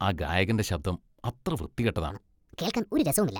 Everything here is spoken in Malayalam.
ആ ഗായകന്റെ ശബ്ദം അത്ര വൃത്തികെട്ടതാണ്. കേൾക്കാൻ ഒരു രസവുമില്ല .